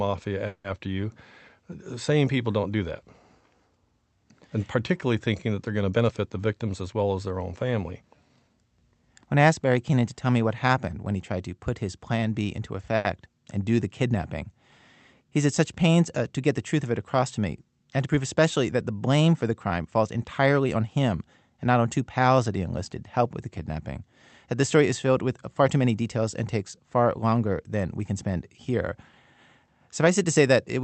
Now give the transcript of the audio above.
mafia after you. Same people don't do that, and particularly thinking that they're going to benefit the victims as well as their own family. When I asked Barry Keenan to tell me what happened when he tried to put his Plan B into effect and do the kidnapping, he's at such pains uh, to get the truth of it across to me, and to prove especially that the blame for the crime falls entirely on him and not on two pals that he enlisted to help with the kidnapping that this story is filled with far too many details and takes far longer than we can spend here. Suffice it to say that it